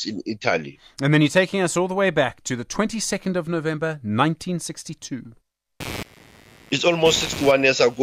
in Italy. And then you're taking us all the way back to the 22nd of November, 1962. It's almost 61 years ago